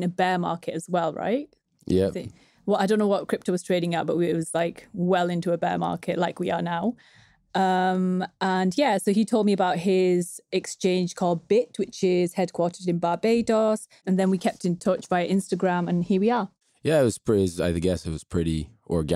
a bear market as well, right? Yeah. well, I don't know what crypto was trading at, but we, it was like well into a bear market, like we are now. Um, and yeah, so he told me about his exchange called Bitt, which is headquartered in Barbados. And then we kept in touch via Instagram, and here we are. Yeah, it was pretty, I guess it was pretty